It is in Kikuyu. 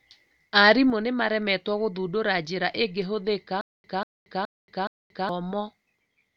Aarimũ nĩ maremetwo gũthundũra njira ĩngĩhũthĩka mathomo